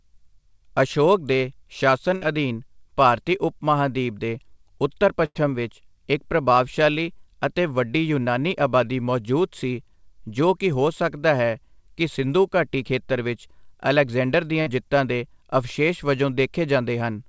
ਅਸ਼ੋਕ ਦੇ ਸ਼ਾਸਨ ਅਧੀਨ ਭਾਰਤੀ ਉਪ ਮਹਾਂਦੀਪ ਦੇ ਉੱਤਰ ਪੱਛਮ ਵਿੱਚ ਇੱਕ ਪ੍ਰਭਾਵਸ਼ਾਲੀ ਅਤੇ ਵੱਡੀ ਯੂਨਾਨੀ ਆਬਾਦੀ ਮੌਜੂਦ ਸੀ ਜੋ ਕਿ ਹੋ ਸਕਦਾ ਹੈ ਕਿ ਸਿੰਧੂ ਘਾਟੀ ਖੇਤਰ ਵਿੱਚ ਅਲੈਗਜ਼ੈਂਡਰ ਦੀਆਂ ਜਿੱਤਾਂ ਦੇ ਅਵਸ਼ੇਸ਼ ਵਜੋਂ ਦੇਖੇ ਜਾਂਦੇ ਹਨ।